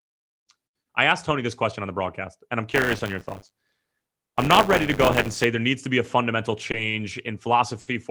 I asked Tony this question on the broadcast, and I'm curious on your thoughts. I'm not ready to go ahead and say there needs to be a fundamental change in philosophy,